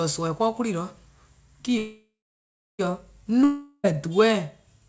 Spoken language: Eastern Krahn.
'o 'nemeh-:, :dhui'-;